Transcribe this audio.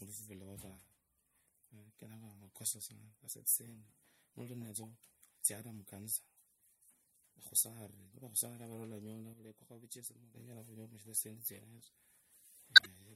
fundu fuvulao tsenetso